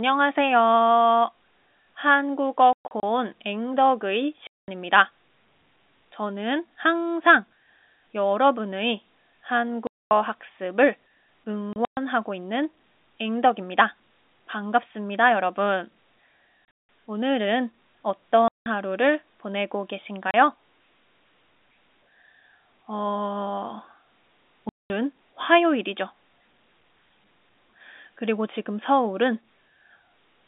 안녕하세요. 한국어 콘 앵덕의 시간입니다. 저는 항상 여러분의 한국어 학습을 응원하고 있는 앵덕입니다. 반갑습니다, 여러분. 오늘은 어떤 하루를 보내고 계신가요? 어, 오늘은 화요일이죠. 그리고 지금 서울은